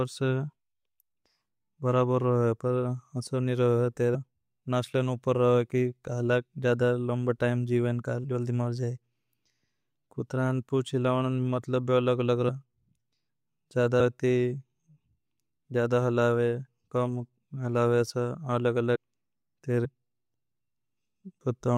वरस बराबर रहे है पर असो ने रहे है कहा लाग ज्यादा लंब। टाइम जीवें कहा जॉल्दी मार जाए पूछी लाउनन मतलब भी। अलग अलग है ज्यादा रहे थी ज्यादा हलावे काम हलावे। असा अलग अलग तेरे पताउनन